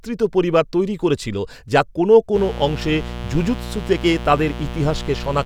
বিস্তৃত পরিবার তৈরি করেছিল যা কোনও কোনও অংশে জুজুৎসু থেকে তাদের ইতিহাসকে শনাক্ত